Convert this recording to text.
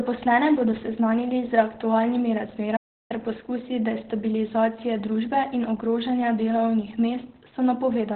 Zaposlene bodo seznanili z aktualnimi razmerami ter poskusi destabilizacije družbe in ogrožanja delovnih mest, so napovedali.